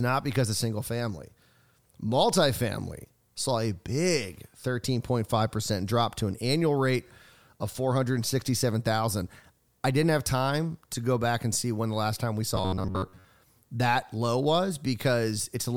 not because of single family, multifamily saw a big 13.5% drop to an annual rate of 467,000. I didn't have time to go back and see when the last time we saw a number that low was because it's the